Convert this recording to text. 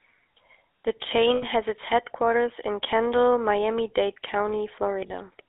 The chain has its headquarters in Kendall, Miami-Dade County, Florida.